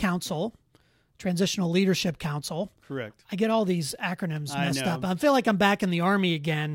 council Transitional Leadership Council. Correct. I get all these acronyms messed up. I feel like I'm back in the army again